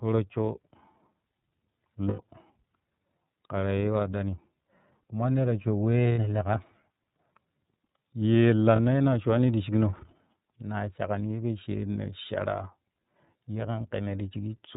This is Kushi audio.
rossho lo kɛ la iya yiu aɗɗani amma ne ta shou wee ne leƙa yee lanna ye ne ta showani ti shikno naa shaƙrani ye po shaanno sharaa ye kam kine ti shigi